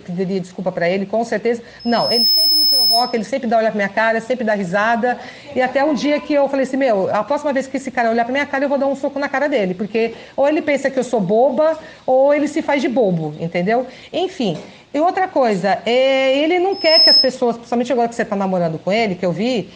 pediria desculpa para ele, com certeza. Não, ele sempre me provoca, ele sempre dá olhar para minha cara, sempre dá risada. E até um dia que eu falei assim, meu, a próxima vez que esse cara olhar para minha cara, eu vou dar um soco na cara dele, porque ou ele pensa que eu sou boba, ou ele se faz de bobo, entendeu? Enfim, e outra coisa, é, ele não quer que as pessoas, principalmente agora que você está namorando com ele, que eu vi,